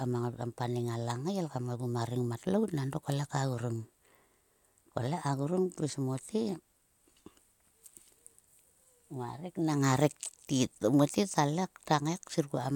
ma ngalout kam paneng a langail kam ngaigu ma rengmatout nang dok kole ka grung. Kole ka grung kpis mote ma rek. Nang a rek ktettomote ka grap ksir kuon